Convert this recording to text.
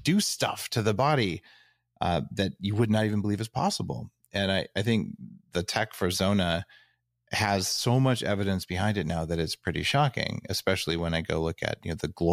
do stuff to the body uh, that you would not even believe is possible. And I, I think the tech for Zona has so much evidence behind it now that it's pretty shocking, especially when I go look at you know the global